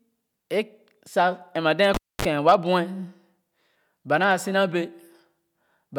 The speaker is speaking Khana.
e sa enma dee kèn wa bue ba naa sina bee ba